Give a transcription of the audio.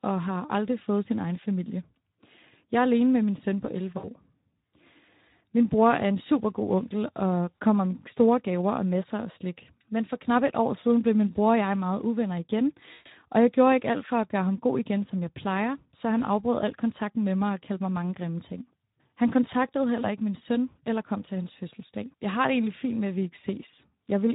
og har aldrig fået sin egen familie. Jeg er alene med min søn på 11 år. Min bror er en super god onkel og kommer med store gaver og masser af slik. Men for knap et år siden blev min bror og jeg meget uvenner igen, og jeg gjorde ikke alt for at gøre ham god igen, som jeg plejer, så han afbrød al kontakten med mig og kaldte mig mange grimme ting. Han kontaktede heller ikke min søn eller kom til hans fødselsdag. Jeg har det egentlig fint med, at vi ikke ses. Jeg ville